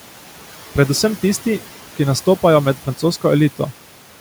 Predvsem tisti, ki nastopajo med francosko elito.